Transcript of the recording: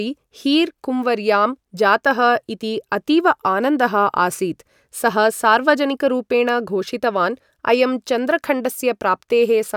हीर् कुँवर्यां जातः इति अतीव आनन्दः आसीत्, सः सार्वजनिकरूपेण घोषितवान् अयं चन्द्रखण्डस्य प्राप्तेः